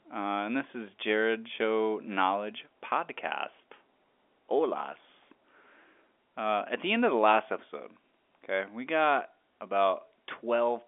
Uh, and this is Jarred Show Knowledge Podcast. Olas. Uh, at the end of the last episode, okay, we got about 12